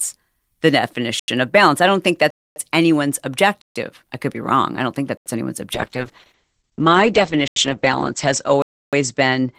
the definition of balance. I don't think that's anyone's objective. I could be wrong. I don't think that's anyone's objective. My definition of balance has always been